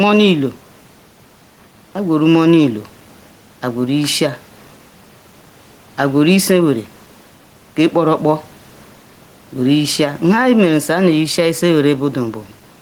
munor ilu, agweru munor ilu agweru yisa agweru Iseweren ke kporokpo gweru yisa nha merusa Iyayisa Iseweren kedibudu bu